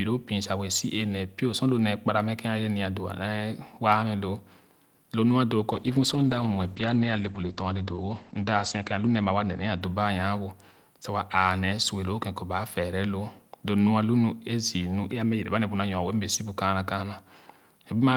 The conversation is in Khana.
loo pü sa wɛɛ si ee nee pie sor lo ne kpara mɛ loo lo nua doo kɔ even sor m da muɛ pya nee ale bu letɔn a doowo m da sen-ken lu nee a wa nee a doba a nyan wo sa wa. àà nee sua loo ken kɔ ba a fɛɛrɛ loo lo mua é zü nu e a mɛ yere ba ne bu na nyoue m bee sü bu kaana kaana nyo bee maa